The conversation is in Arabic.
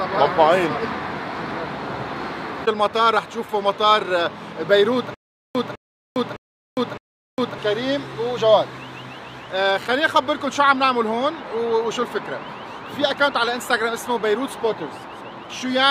يلا طبعين المطار رح تشوفوا مطار بيروت كريم وجواد آه، خليني اخبركم شو عم نعمل هون وشو الفكره في اكونت على انستغرام اسمه بيروت سبوترز شو يعني